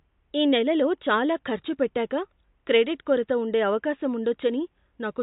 ఈ నెలలో చాలా ఖర్చు పెట్టాక క్రెడిట్ కొరత ఉండే అవకాశం ఉండొచ్చని నాకు